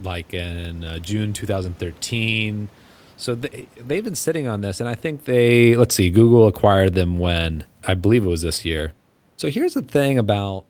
like in uh, June 2013, so they they've been sitting on this, and I think they let's see, Google acquired them when I believe it was this year. So here's the thing about